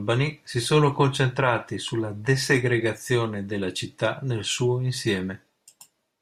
Albany si sono concentrati sulla desegregazione della città nel suo insieme.